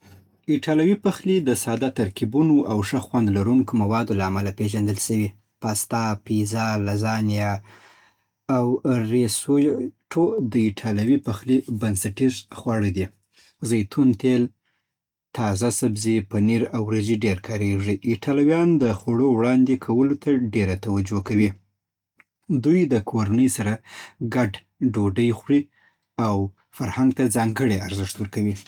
ایټالوي پخلی د ساده ترکیبونو او ښه خوند لرونکو موادو له امله پیژندل سوی. پاستا، پیزا، لازانیا، او ریسوټو د ایټالوي پخلي بنسټیز خواړه دي. زیتون تېل، تازه سبزي، پنیر او وريجې ډېر کارېږي. ایټالویان د خوړو وړاندې کولو ته ډېره توجه کوي. دوی د کورنۍ سره د ګډ ډوډۍ خوری او فرهنګ ته ځانګړی ارزښت ورکوي.